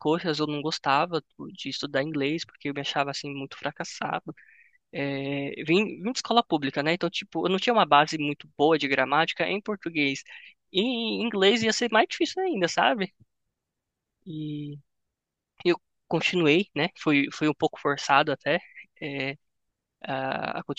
coxas, eu não gostava de estudar inglês, porque eu me achava assim muito fracassado. É, vim, vim de escola pública, né? Então, tipo, eu não tinha uma base muito boa de gramática em português. E em inglês ia ser mais difícil ainda, sabe? E eu continuei, né? Fui, fui um pouco forçado até. é, a a